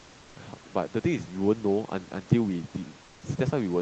h~ but the things is you won't know un~ until we did is his that's why you won't